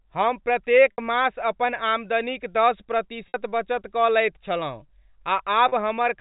हम प्रत्येक मास अपन आमदनीक दश प्रतिशत बचत कऽ लैत छलहुँ आ आब हमर